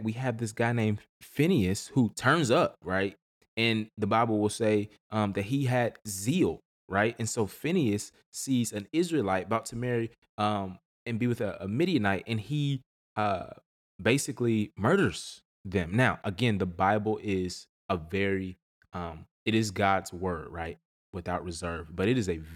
we have this guy named Phineas who turns up, right? And the Bible will say um, that he had zeal, right? And so Phineas sees an Israelite about to marry um, and be with a, a Midianite, and he uh, basically murders them. Now, again, the Bible is a very, um, it is God's word, right? Without reserve, but it is a